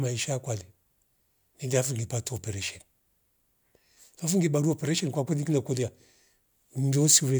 maisha kwale india fili pata operesheni nafungi barua pereshini kwa kweli kila ukolia njuu usiveli